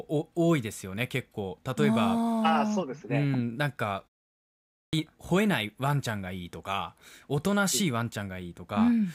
も多いですよね結構例えばあそうですね、うん、なんかあり吠えないワンちゃんがいいとかおとなしいワンちゃんがいいとか、うん、